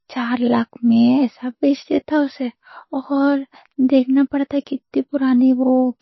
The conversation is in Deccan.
چار لاکھ میں ایسا دے دیتا اسے۔ اور دیکھنا پڑتا کتنی پرانی، وہ